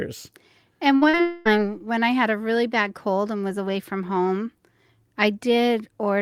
years. And one time when I had a really bad cold and was away from home, I did